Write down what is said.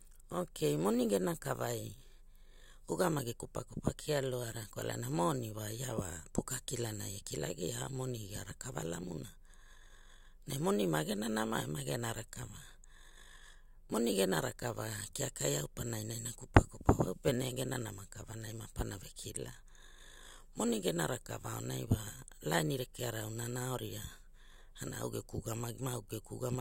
Ok a moni gera kavai ugamagi kupakupa kia luara kilalana moni wa ia wa puka kilanai e kilagi ao moni ia rakava lamuna ne moni ma gera nama e ma geraa rakava moni gera rakava kiakai au pana inaina kupa kupa wa fiva gera nama kalaranai ma pana vekila moni gera rakoua aonai wa la ani rekeara auna ina ao ria ana au gekuugamagi ma eau geku